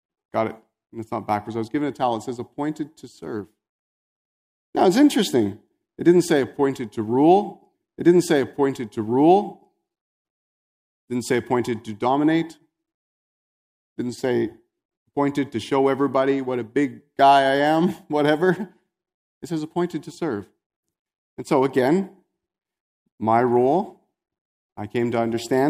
Got it and it's not backwards. I was given a talent. It says appointed to serve. Now, it's interesting. It didn't say appointed to rule, didn't say appointed to dominate, didn't say appointed to show everybody what a big guy I am, whatever. It says appointed to serve. And so, again, my role, I came to understand